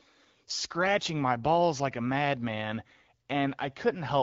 scratching my balls like a madman and I couldn't help